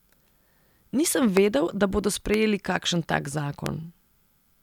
Nisem vedel, da bodo sprejeli kakšen tak zakon.